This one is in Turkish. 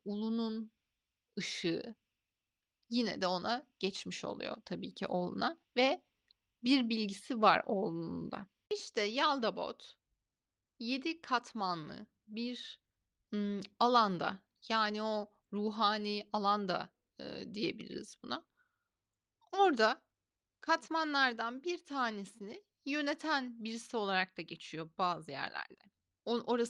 ulunun ışığı yine de ona geçmiş oluyor tabii ki oğluna ve bir bilgisi var oğlunda. İşte Yaldabot 7 katmanlı bir ım, alanda yani o ruhani alanda e, diyebiliriz buna. Orada katmanlardan bir tanesini yöneten birisi olarak da geçiyor bazı yerlerde. On orasını